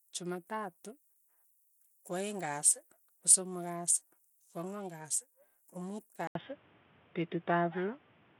Chumatatu, kwaeng' kasi, kosomok kasi, kwang'wan kasi, komut kasi, petut ap lo,